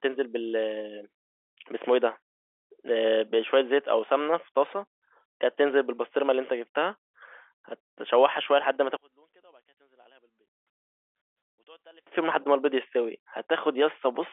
هتنزل بال باسمه ايه ده آه، بشويه زيت او سمنه في طاسه كانت تنزل بالبسطرمه اللي انت جبتها هتشوحها شويه لحد ما تاخد لون كده وبعد كده تنزل عليها بالبيض وتقعد تقلب فيهم لحد ما البيض يستوي هتاخد يا اسطى بص